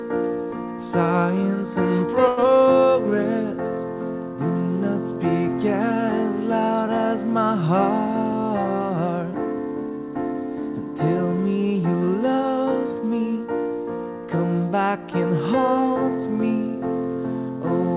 science and progress do not speak as loud as my heart. back and haunt me Oh,